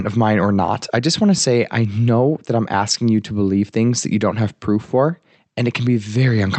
of mine or not, I just want to say I know that I'm asking you to believe things that you don't have proof for, and it can be very